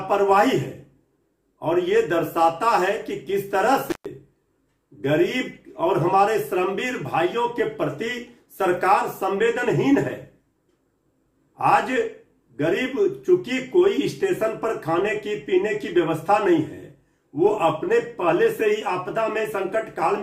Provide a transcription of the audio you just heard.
लापरवाही है और ये दर्शाता है कि किस तरह गरीब और हमारे श्रमवीर भाइयों के प्रति सरकार संवेदनहीन है आज गरीब चूंकि कोई स्टेशन पर खाने की पीने की व्यवस्था नहीं है वो अपने पहले से ही आपदा में संकट काल